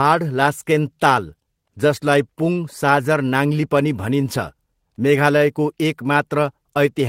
थाडलास्केन ताल, जसलाई पुङ साजर नाङ्ली पनि भनिन्छ, मेघालयको एक मात्र